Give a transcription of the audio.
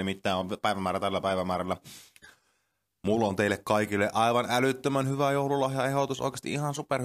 nimittäin on päivämäärä tällä päivämäärällä. Mulla on teille kaikille aivan älyttömän hyvä ehdotus, oikeasti ihan superhyper